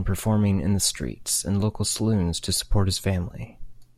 performing in the streets and local saloons to support his family.